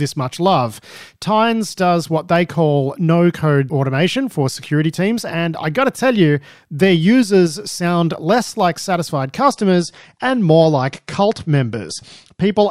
much love. Tines does what they call no code automation for security teams, and I gotta tell you, their users sound less like satisfied customers and more like cult members. People